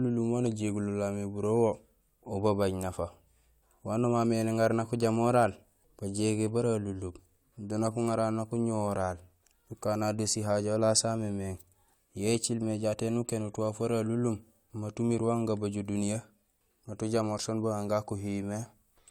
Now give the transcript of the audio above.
alunlum waan ajégulolal mé buroowo ubabaj nafa waan nooma mé néŋar nak ujamoral bajégé bara alunlum do nak uŋaral nak uñoworal nakana do sihajohola samémééŋ yo écilmé jaat éni ukénut waaf wara alunlum mat umiir wan nébajul duniya mat ujamoor siin bugaan gakihi mé